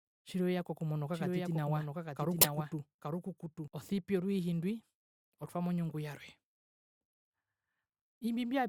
tjirweya pokumonoka katiti nawa, karukukutu, osipi oruihi ndwi, otwa monjungu yarwe. Imbi mbyapyi